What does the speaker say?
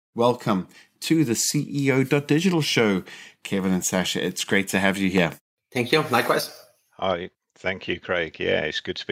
Welcome to the CEO.digital show, Kevin and Sasha. It's great to have you here. Thank you. Likewise. Hi. Thank you, Craig. Yeah, it's good to